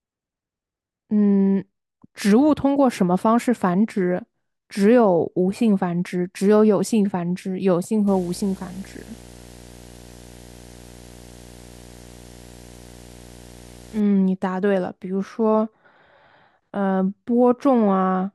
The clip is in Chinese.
嗯，植物通过什么方式繁殖？只有无性繁殖，只有有性繁殖，有性和无性繁殖。嗯，你答对了。比如说，呃，播种啊。